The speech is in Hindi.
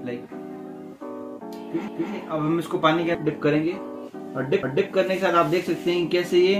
लाइक ठीक है अब हम इसको पानी के डिप करेंगे और डिप करने के साथ आप देख सकते हैं कैसे ये